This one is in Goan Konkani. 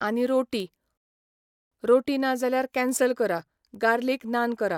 आनी रोटी, रोटी ना जाल्यार कँनसल करा, गार्लिक नान हें करा